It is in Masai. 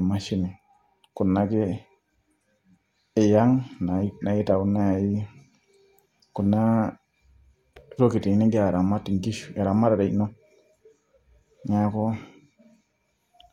Mashini kuna ake ee yiang naitau naai kuna tokitin nigira aramat, nkishu ee ramatare ino neeku,